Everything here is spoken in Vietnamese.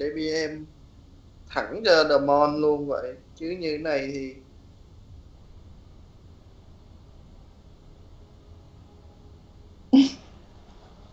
để em thẳng cho The luôn vậy chứ như này thì